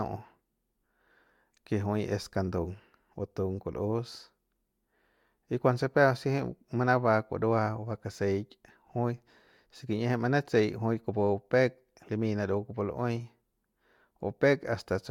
ke jui es kandung butung kul'us y kuanse peuk se jiuk manaba kurua u bakaseik jui se kin'ieje manatsei jui kupu bupek limi naru kupu lu'uei bupek hasta